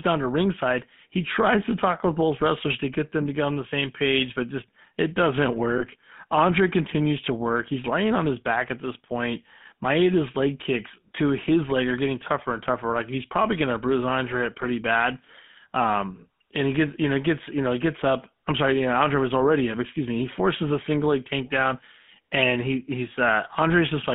down to ringside. He tries to talk with both wrestlers to get them to get on the same page, but just it doesn't work. Andre continues to work. He's laying on his back at this point. Maeda's leg kicks to his leg are getting tougher and tougher. Like he's probably going to bruise Andre pretty bad. Um, and he gets, you know, gets, you know, gets up. I'm sorry, you know, Andre was already up. Excuse me. He forces a single leg tank down, and he he's uh, Andre's just